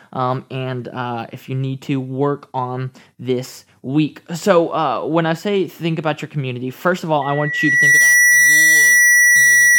um, and uh, if you need to work on this week. So uh, when I say think about your community, first of all, I want you to think about your community.